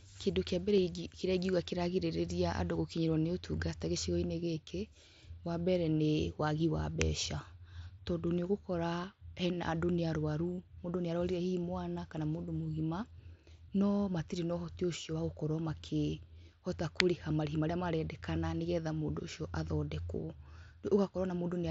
Kĩndũ kĩa mbere kĩrĩa ingiuga kĩragirĩrĩria andũ gũkinyĩrwo nĩ ũtungata gĩcigo-inĩ gĩkĩ wa mbere nĩ wagi wa mbeca, tondũ nĩ ũgũkora andũ nĩ arũaru, mũndũ nĩ arwaririe hihi mwana kana mũndũ mũgima, no matirĩ na ũhoti ũcio wa gũkorwo makĩhota kũrĩha marĩhi marĩa marendekana nĩ getha mũndũ ũcio athondekwo, rĩu ũgakora mũndũ ona nĩ